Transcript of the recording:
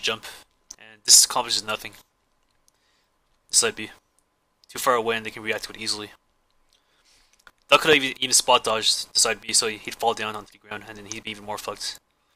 jump. And this accomplishes nothing. This side B. Too far away and they can react to it easily. Duck could even, even spot dodge the side B, so he'd fall down onto the ground, and then he'd be even more fucked.